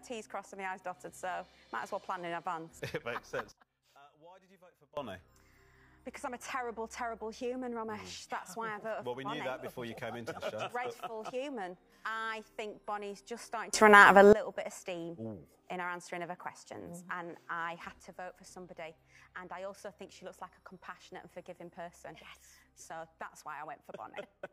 T's crossed and the I's dotted, so might as well plan in advance. it makes sense. Uh, why did you vote for Bono? Because I'm a terrible, terrible human, Romesh. Mm. That's why I voted Well, we knew that before you came into the show. Dreadful human. I think Bonnie's just starting to run out of a little bit of steam Ooh. in her answering of her questions. Mm. And I had to vote for somebody. And I also think she looks like a compassionate and forgiving person. Yes. So that's why I went for Bonnie.